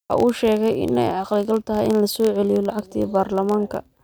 Waxa uu sheegay in ay caqli gal tahay in la soo celiyo lacagtii Baarlamaanka.